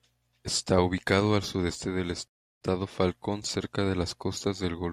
Está ubicado al sudeste del Estado Falcón cerca de las costas del